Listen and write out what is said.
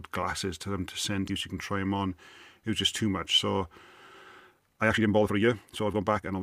glasses to them to send you so you can try them on. It was just too much. So I actually didn't bother for a year. So I've gone back, and obviously